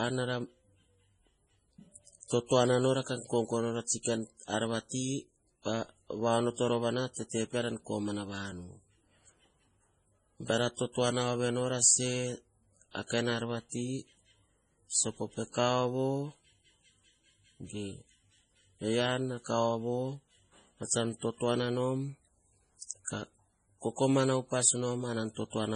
ar nara totoananor ka gogonora pa voere ge ar nara totoananor ka gogonora moni. Pava onoto rovana tete piara en vanu. Bare a totoana ovenora ar vati sopo pekaovo ge ean ve kaovo. Pa tsa totoana nom. Kakokomana upas nom anan totoana